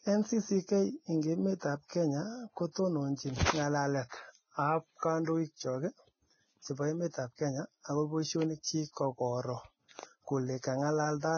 Tononjin ngalalet ab kandoik chok ii chepo emet ab kenya ako boishonik chik kokoroo kolee kangalalda